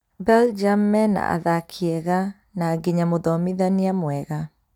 Belgium mena athaki ega, na nginya mũthomithania mwega